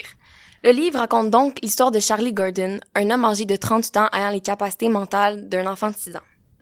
Le livre raconte donc l'histoire de Charlie Gordon, un homme âgé de 38 ans ayant les capacités mentales d'un enfant de 6 ans.